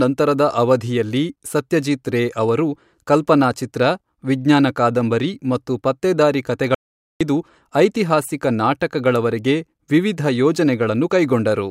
ನಂತರದ ಅವಧಿಯಲ್ಲಿ, ಸತ್ಯಜೀತ್ ರೇ ಅವರು ಕಲ್ಪನಾಚಿತ್ರ, ವಿಜ್ಞಾನ ಕಾದಂಬರಿ ಮತ್ತು ಪತ್ತೇದಾರಿ ಕಥೆಗಳಿಂದ ಹಿಡಿದು ಐತಿಹಾಸಿಕ ನಾಟಕಗಳವರೆಗೆ ವಿವಿಧ ಯೋಜನೆಗಳನ್ನು ಕೈಗೊಂಡರು.